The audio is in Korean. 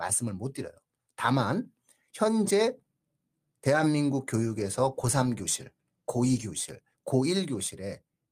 말씀을 못 드려요. 다만 현재 대한민국 교육에서 고3 교실, 고2 교실, 고1 교실의